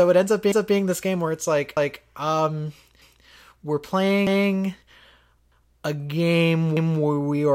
it ends up being this game where it's like, um, we're playing a game where we